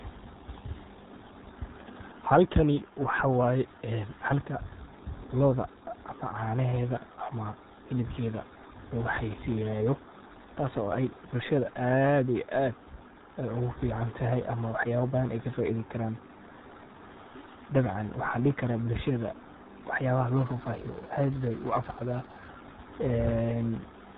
Halkani waxaa waye een halka do, oda ama canaheda ama hilibkeda lagu xayeysinayo taso oo ay bulshada aad iyo aad ayey ogu fican tahay ama waxyabo badan ey ka faidi karto dabcan waxaan dihi karaa bulshada wax yabaha la fafahiyo aad bey u an facdaa een